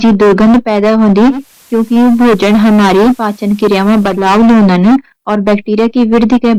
दुर्गंध पैदा होदी क्योंकि ये भोजन हमारी पाचन क्रिया में बदलाव लोंदा न और बैक्टीरिया की वृद्धि को